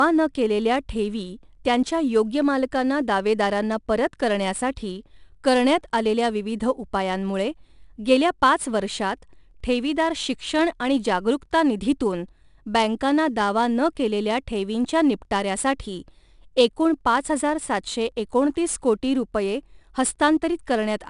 न केलेल्या ठेवी त्यांच्या योग्य मालकांना दावेदारांना परत करण्यासाठी करण्यात आलेल्या विविध उपायांमुळे, गेल्या पाच वर्षांत, ठेवीदार शिक्षण आणि जागरुकता निधीतून, बँकांना दावा न केलेल्या ठेवींच्या निपटाऱ्यासाठी एकूण पाच हजार सातशे एकोणतीस कोटी रुपये हस्तांतरित करण्यात